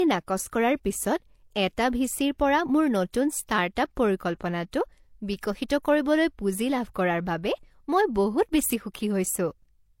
নাকচ কৰাৰ পিছত এটা ভিচিৰ পৰা মোৰ নতুন ষ্টাৰ্ট আপ পৰিকল্পনাটো বিকশিত কৰিবলৈ পুঁজি লাভ কৰাৰ বাবে মই বহুত বেছি সুখী হৈছোঁ।